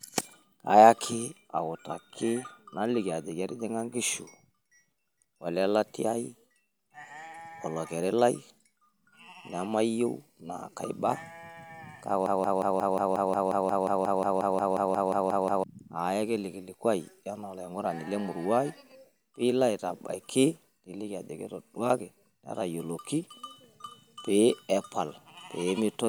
Ayaki autaki naliki ajoki etijing'a inkishu ole latia ai olokeri lai namayieu naa kaiba, kake ayaki ele kilikuai enaa olaing'urani le emurua ai piilo aitabaiki niliki ajoki etoduaki, netayioloki pee epal pee mitoki